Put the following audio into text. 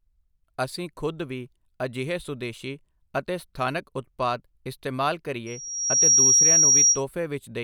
ਅਸੀਂ ਖ਼ੁਦ ਵੀ ਅਜਿਹੇ ਸੁਦੇਸ਼ੀ ਅਤੇ ਸਥਾਨਕ ਉਤਪਾਦ ਇਸਤੇਮਾਲ ਕਰੀਏ ਅਤੇ ਦੂਸਰਿਆਂ ਨੂੰ ਵੀ ਤੋਹਫ਼ੇ ਵਿੱਚ